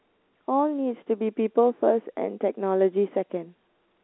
all needs to be people first and technology second